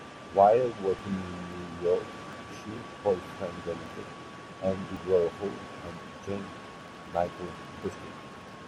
While working in New York, she befriended Andy Warhol and Jean-Michel Basquiat.